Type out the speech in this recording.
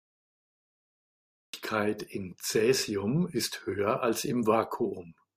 Lichtgeschwindigkeit in Cäsium ist höher als im Vakuum.